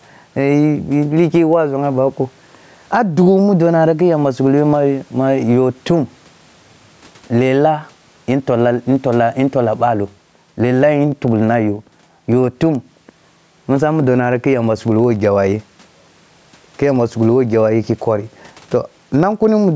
a dughu mudonari ki yamba sughibi ba-ɓa yo tum lela, in tolda- in tolla- intolla balo lela yin tukhli nay o tolla intolla balo lela yin tukhlina yo yo tu, musa mudonari ki yamba sugh wo gyawaye, ki yamba sughli wo gyawaye ki kwari. To nang kuni